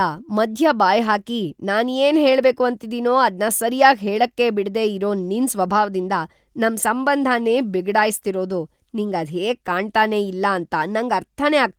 ಮಧ್ಯ ಬಾಯ್‌ ಹಾಕಿ ನಾನ್‌ ಏನ್‌ ಹೇಳ್ಬೇಕು ಅಂತಿದೀನೋ ಅದ್ನ ಸರ್ಯಾಗ್‌ ಹೇಳಕ್ಕೇ ಬಿಡ್ದೇ ಇರೋ ನಿನ್‌ ಸ್ವಭಾವದಿಂದ ನಮ್‌ ಸಂಬಂಧನೇ ಬಿಗಡಾಯ್ಸ್ತಿರೋದು ನಿಂಗ್‌ ಅದ್ಹೇಗ್‌ ಕಾಣ್ತನೇ ಇಲ್ಲ ಅಂತ ನಂಗ್ ಅರ್ಥನೇ